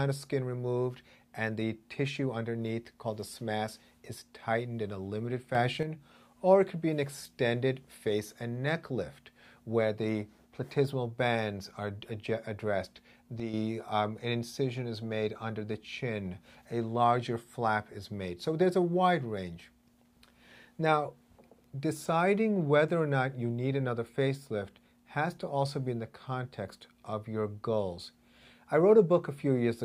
of skin removed and the tissue underneath called the SMAS is tightened in a limited fashion, or it could be an extended face and neck lift where the platysmal bands are addressed the, um, an incision is made under the chin, a larger flap is made. So there's a wide range. Now, deciding whether or not you need another facelift has to also be in the context of your goals. I wrote a book a few years